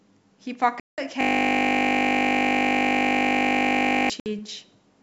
he pocketed cash change